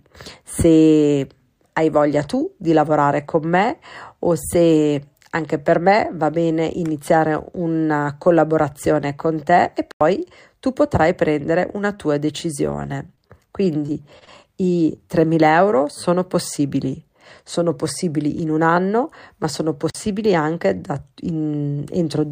se hai voglia tu di lavorare con me o se anche per me va bene iniziare una collaborazione con te e poi tu potrai prendere una tua decisione. Quindi i 3.000 euro sono possibili sono possibili in un anno, ma sono possibili anche da, in, entro